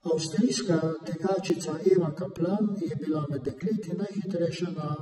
Avstrijska tekačica Eva Kaplan je bila med dekleti najhitrejša na